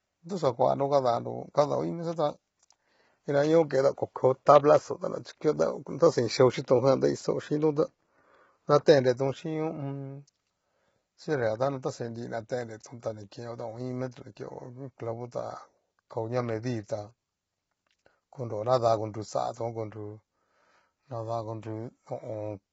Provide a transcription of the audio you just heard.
Kuxa kuannro kadanro, kadao iin mesa tá nidaño ko kueo tablaxó, ta nachukio ta taxani yeo yitón jan ta kixao chíntónta natennretón chín ho o on. cierrejan tá taxaninri ni natrnnretón ta keo tao iin metro ni keo clavo ta kaoña medir ta koreo nada konru xatón, konru nada konru ho o on.